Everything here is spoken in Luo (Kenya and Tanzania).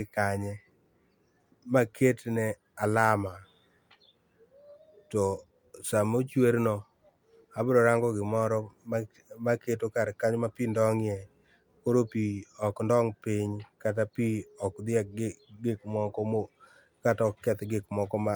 kanye ma aketne alama. To sama ochwer no abiro rango gimore maketo kar kanyo ma pii ndongie koro pii ok ndong’ piny kata piny ok dhie egik kata ok keth gik moko